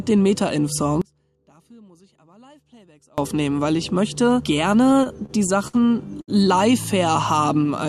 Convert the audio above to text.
den Meta-Inf-Songs. aufnehmen, weil ich möchte gerne die Sachen live haben,